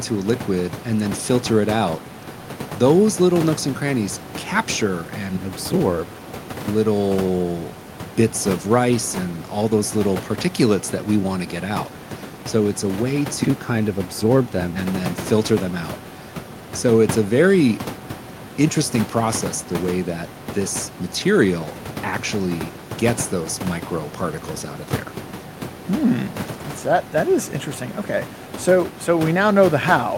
a liquid and then filter it out, those little nooks and crannies capture and absorb little bits of rice and all those little particulates that we want to get out. So it's a way to, to kind of absorb them and then filter them out. So it's a very interesting process the way that this material actually gets those micro particles out of there. Hmm. That's that. That is interesting. Okay. So so we now know the how.